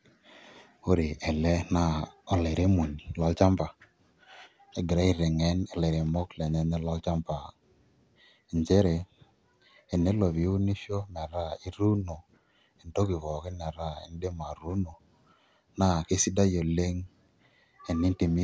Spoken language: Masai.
Ore ele naa olairemoni lolchamba egira aiteng'en ilaremok lenyenak lolchamba nchere enelo niunisho metaa ituuno entoki pookin metaa indima atuuno naa kesidai oleng' enintimiza